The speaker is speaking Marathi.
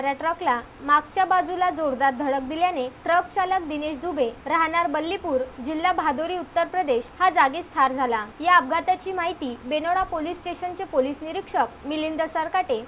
ट्रकला मागच्या बाजूला जोरदार धडक दिल्याने ट्रक चालक दिनेश दुबे राहणार बल्लीपूर जिल्हा भादोरी उत्तर प्रदेश हा जागीच ठार झाला या अपघाताची माहिती बेनोडा पोलीस स्टेशनचे पोलीस निरीक्षक मिलिंद सरकाटे